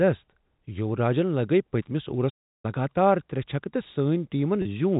یوراجن لگٲوۍ پٔتۍمِس اوورس لگاتار ترٛےٚ چھکہٕ تہٕ سٲنۍ ٹیمن زیون۔